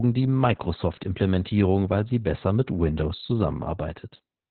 die Microsoft-Implementierung, weil sie besser mit Windows zusammenarbeitet.